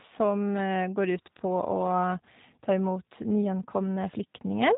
Som går ut på å ta imot nyankomne flyktninger.